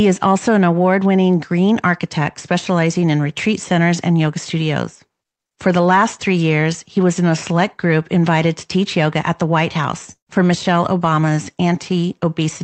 is also an award winning green architect specializing in retreat centers and yoga studios. For the last three years, he was in a select group invited to teach yoga at the White House for Michelle Obama's anti obesity